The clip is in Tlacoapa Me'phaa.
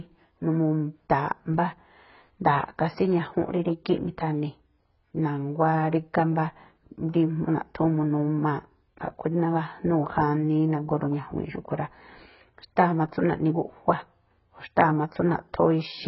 numuu nda̱a̱ꞌ mbá, nda̱a̱ꞌ kásí ñajunꞌ rí rígíꞌ mi̱tha̱ni̱. Na̱nguá rígá mbá rí naꞌthúún mu̱numaa̱ꞌ, a̱ꞌkhui̱ rí nagájnúu̱ jaꞌníí nagóo̱ ruñajuinꞌ xúꞌkhui̱ rá. Xtáa̱ má tsú naꞌni guꞌjuá, xtáa̱ má tsú naꞌthóó ixi̱,